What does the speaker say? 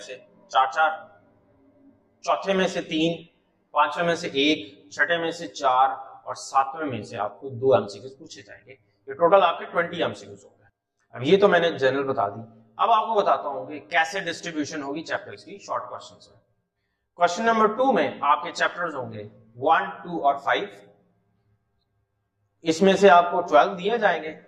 से चार चार चौथे में से तीन पांचवें में से एक छठे में से चार और सातवें में से आपको दो एमसीक्यूज पूछे जाएंगे ये टोटल आपके ट्वेंटी एमसीक्यूज हो गए अब ये तो मैंने जनरल बता दी अब आपको बताता हूँ कि कैसे डिस्ट्रीब्यूशन होगी चैप्टर्स की शॉर्ट क्वेश्चन में क्वेश्चन नंबर टू में आपके चैप्टर्स होंगे वन टू और फाइव इसमें से आपको ट्वेल्व दिए जाएंगे